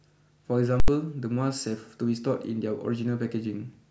for example the masks have to be stored in their original packaging